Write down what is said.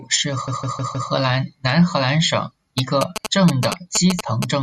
是荷兰南荷兰省的一个镇的基层政